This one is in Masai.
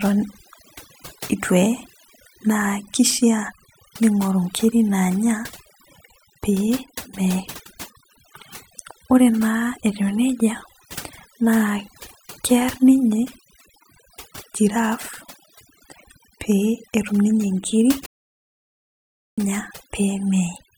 atan ituee na kishaa ningoru nkirik naya pemeee ore na etiu nejia kear ninye girraffe petum inkiriknenya pemeyee,